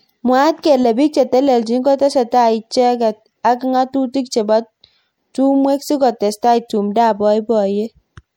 mwaat kele bik cheteleljin kotesetai icheket ak ngatutik chebo tungwek sikotestai tumdo ab boiboyet